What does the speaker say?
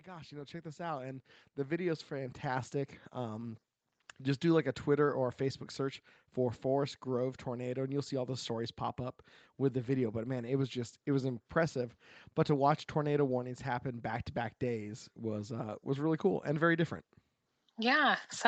gosh you know check this out and the video's fantastic um, just do like a Twitter or a Facebook search for Forest Grove tornado, and you'll see all the stories pop up with the video. But man, it was just it was impressive. But to watch tornado warnings happen back to back days was uh, was really cool and very different. Yeah, so